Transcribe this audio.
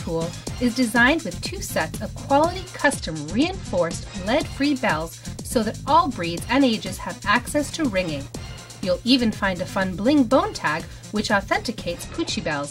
tool is designed with two sets of quality custom reinforced lead-free bells so that all breeds and ages have access to ringing You'll even find a fun bling bone tag which authenticates Poochie Bells,